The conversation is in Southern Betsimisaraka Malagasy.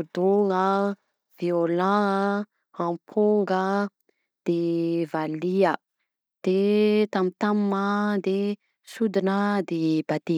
korodogna a, violon a, amponga a, de valiha ,de tam tam a, de sodina a, de batery.